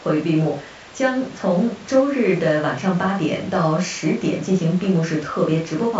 会闭幕，将从周日的晚上八点到十点进行闭幕式特别直播报